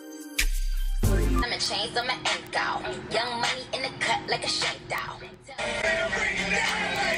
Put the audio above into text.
on my ankle. Young money in the cut like a doll. shakedown.